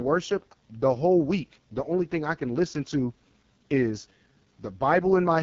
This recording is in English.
worship the whole week, the only thing I can listen to is the Bible in my